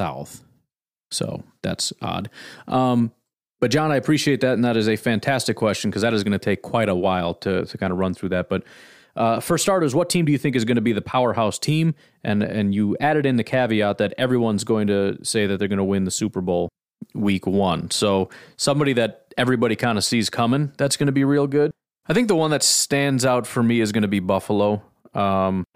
South. So that's odd. Um, but John, I appreciate that. And that is a fantastic question because that is going to take quite a while to, to kind of run through that. But uh, for starters, what team do you think is going to be the powerhouse team? And, and you added in the caveat that everyone's going to say that they're going to win the Super Bowl week one. So somebody that everybody kind of sees coming, that's going to be real good. I think the one that stands out for me is going to be Buffalo. Um,